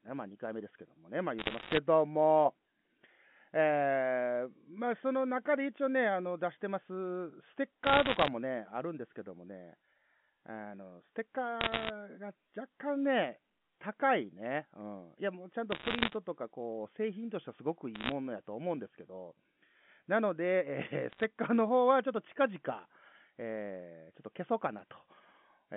ね、まあ、2回目ですけどもね、まあ、言うてますけども、えー、まあ、その中で一応ね、あの、出してます、ステッカーとかもね、あるんですけどもね、あの、ステッカーが若干ね、高いね。うん。いや、もうちゃんとプリントとか、こう、製品としてはすごくいいものやと思うんですけど、なので、えー、ステッカーの方はちょっと近々、えー、ちょっと消そうかなと、